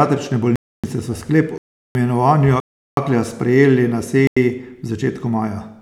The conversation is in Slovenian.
psihiatrične bolnišnice so sklep imenovanju Jaklja sprejeli na seji v začetku maja.